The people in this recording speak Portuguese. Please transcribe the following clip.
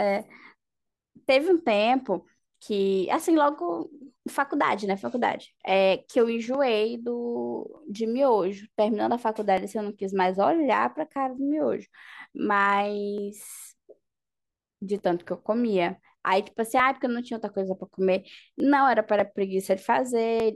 É, teve um tempo que, assim, logo faculdade, né, faculdade, é, que eu enjoei do, de miojo. Terminando a faculdade, assim, eu não quis mais olhar pra cara do miojo. Mas de tanto que eu comia. Aí, tipo assim, ah, porque eu não tinha outra coisa para comer. Não, era para preguiça de fazer,